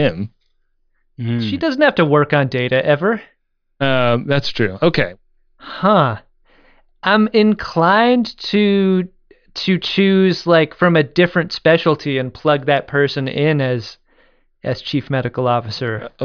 him. Mm. She doesn't have to work on data ever. Um, that's true. Okay. Huh. I'm inclined to to choose like from a different specialty and plug that person in as as chief medical officer. Uh, oh,